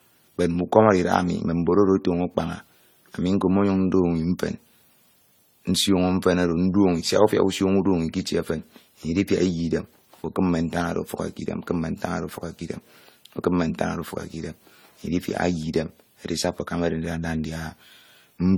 edimme ukọm oro ntatin do, enyeme mme ikọd emi baba mmi okotode, nte mmi amato mme ukọm oro enim edimme ukọm oro ntatin mi idahaemi, mme mboro oro otono akpaña, ami nko mọnyin ndoñi mfen, nsioño mfen oro mfiak ndoñi siak ufiak usioño udoñi k’itie efen enye idifiak eyie idem, afo ekim mme ntan oro ọfuk e k’idem ukim mme ntan oro ufuk e k’idem idifiak iyie idem edise ofo akamade nda ndia